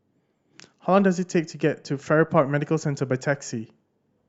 how long does it take to get to Farrer Park Medical Centre by taxi